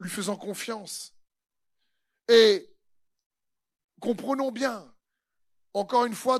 lui faisant confiance. Et comprenons bien, encore une fois,